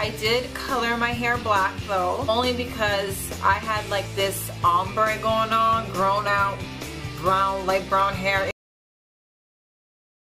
I did color my hair black though, only because I had like this ombre going on, grown out brown, light brown hair. It